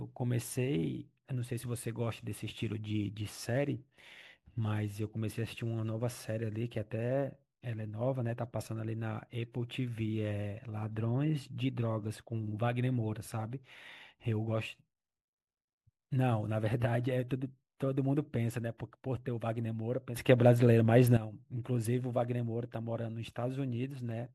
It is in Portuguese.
comecei, eu não sei se você gosta desse estilo de, de série. Mas eu comecei a assistir uma nova série ali, que até ela é nova, né? Tá passando ali na Apple TV, é Ladrões de Drogas, com Wagner Moura, sabe? Eu gosto. Não, na verdade, é tudo. Todo mundo pensa, né? Por, por ter o Wagner Moura, pensa que é brasileiro, mas não. Inclusive, o Wagner Moura tá morando nos Estados Unidos, né?